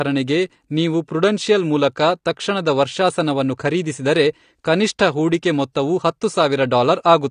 ಉದಾಹರಣೆಗೆ, ನೀವು ಪ್ರುಡೆನ್ಶಿಯಲ್ ಮೂಲಕ ತಕ್ಷಣದ ವರ್ಷಾಶನವನ್ನು ಖರೀದಿಸಿದರೆ, ಕನಿಷ್ಠ ಹೂಡಿಕೆ ಮೊತ್ತವು ಹತ್ತು ಸಾವಿರ ಡಾಲರ್